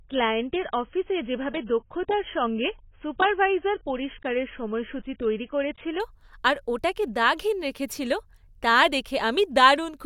ক্লায়েন্টের অফিসে যেভাবে দক্ষতার সঙ্গে সুপারভাইজার পরিষ্কারের সময়সূচি তৈরি করেছিল আর ওটাকে দাগহীন রেখেছিল, তা দেখে আমি দারুণ